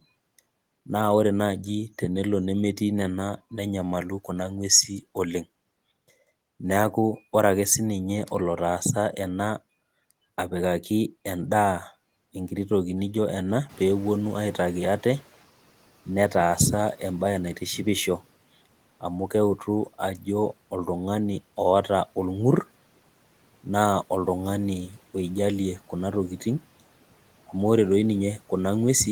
naa ore naaji temetii Nena nenyamalu Kuna ng'uesi oleng neeku ore ake sininye olotasaa enaa apikaki endaa enkiti toki naijio ena peepuo u aitaki ate netasaka mbae naitishipisho amu keutu Ajo oltung'ani otaa orngurr naa oltung'ani oijalie Kuna tokitin amu ore doi Kuna ng'uesi